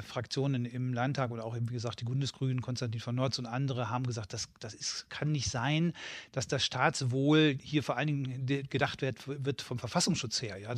Fraktionen im Landtag und auch, eben, wie gesagt, die Bundesgrünen, Konstantin von Norz und andere haben gesagt, das, das ist, kann nicht sein, dass das Staatswohl hier vor allen Dingen gedacht wird, wird vom Verfassungsschutz her, ja,